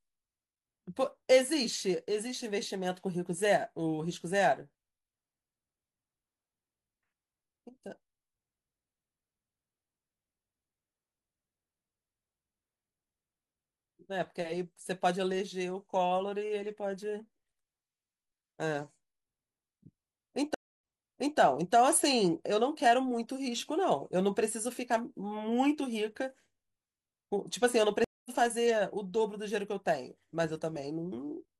pô, existe, existe investimento com rico zero, o risco zero? Então, né? Porque aí você pode eleger o Collor e ele pode. É. Então, então assim, eu não quero muito risco, não. Eu não preciso ficar muito rica O- Tipo assim, eu não preciso fazer o dobro do dinheiro que eu tenho, mas eu também não.